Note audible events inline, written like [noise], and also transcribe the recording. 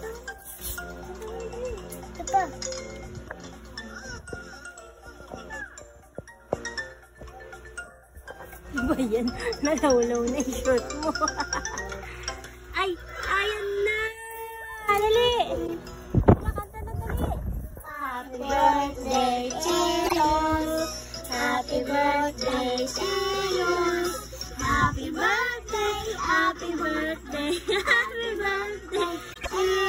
Ito pa. Ba yan? [laughs] Nalawlaw na yung shot mo. [laughs] ay! Ayan! birthday to you. Happy birthday to you. Happy birthday, happy birthday, [laughs] happy birthday to